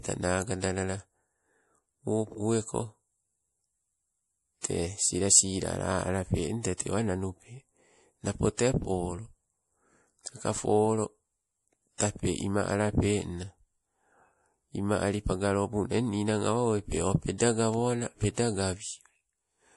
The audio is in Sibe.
nagadalala. Upu eko te silasila la alape en te tewa nanupe. Napo te polo teka polo tape ima alapenna ima ali pagalobuma, eng ninang awa owepe oh peda gawona gawi.